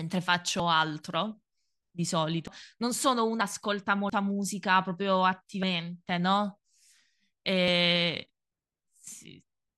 mentre faccio altro di solito. Non sono una ascolta molta musica proprio attivamente, no? E... Sì,